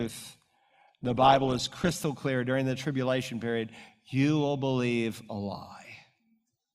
truth. The Bible is crystal clear during the tribulation period, you will believe a lie.